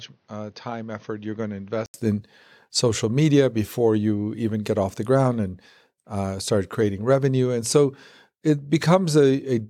uh, time, effort you're going to invest in social media before you even get off the ground and uh, start creating revenue. And so it becomes a, a